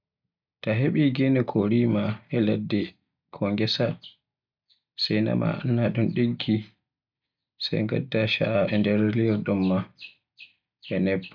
tana heɓi gene Kori ma e ladde ko ngessa caa e nder liyorɗum maa e nebban.